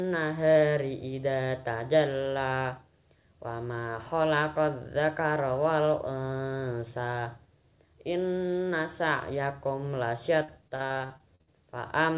nahari ida tajalla wama kholakot zakar wal unsa inna sa'yakum lasyatta fa